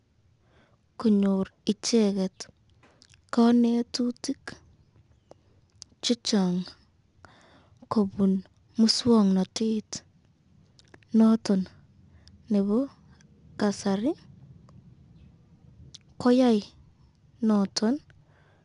konyor icheket kanetutuk chechang kobun muswoknotet noton nebo kasari koyai noton